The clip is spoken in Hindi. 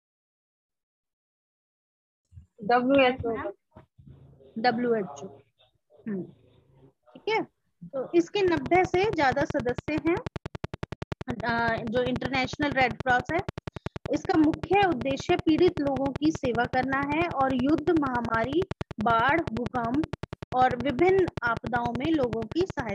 W H O W H O ठीक है तो इसके नब्बे से ज्यादा सदस्य हैं जो इंटरनेशनल रेड क्रॉस है इसका मुख्य उद्देश्य पीड़ित लोगों की सेवा करना है और युद्ध महामारी बाढ़ भूकंप और विभिन्न आपदाओं में लोगों की सहायता